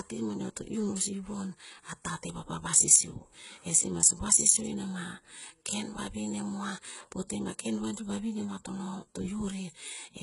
boneh eo to iu no sih von, a tate va pa vasisio. E si mas vasisio ina ma ken vavine moah po tem o ken va- vavine moah to no to hio rer e